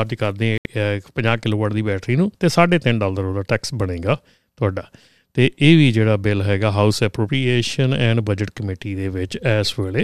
charge ਕਰਦੇ 50 kilowatt ਦੀ battery ਨੂੰ ਤੇ 3.5 ਡਾਲਰ ਉਹਦਾ ਟੈਕਸ ਬਣੇਗਾ ਤੁਹਾਡਾ ਤੇ ਇਹ ਵੀ ਜਿਹੜਾ ਬਿੱਲ ਹੈਗਾ house appropriation and budget committee ਦੇ ਵਿੱਚ ਐਸ ਵੇਲੇ